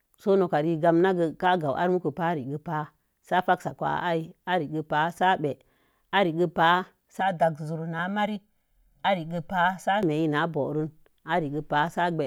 So noka re gamna ge ka gamwu a muko pa'a. Sə a farsə kwa'a aii, irə kə pa sə a bəa'a irekə pa sə a dəsə zur n mari, n re ge pa sə í mii n a bo̱o̱ron. a re ge pa sə.